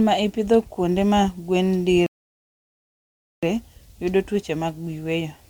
maipidho kuonde ma gwen dire yudo tuoche mag yweyo